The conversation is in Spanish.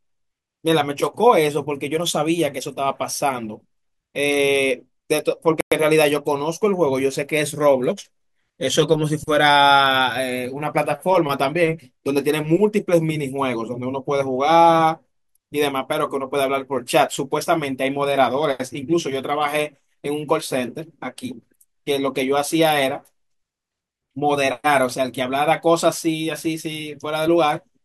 mira, me chocó eso porque yo no sabía que eso estaba pasando. Eh, de to- porque en realidad yo conozco el juego, yo sé que es Roblox. Eso es como si fuera eh, una plataforma también, donde tiene múltiples minijuegos, donde uno puede jugar y demás, pero que uno puede hablar por chat. Supuestamente hay moderadores. Incluso yo trabajé en un call center aquí, que lo que yo hacía era moderar, o sea, el que hablara cosas así, así, sí, fuera de lugar,